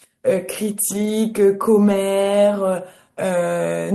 euh, critique, euh, commère, euh, euh,